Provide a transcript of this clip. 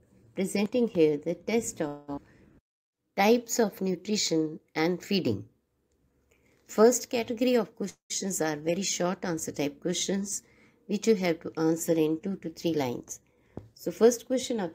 presenting here the test of types of nutrition and feeding. First category of questions are very short answer type questions which you have to answer in 2 to 3 lines. So first question of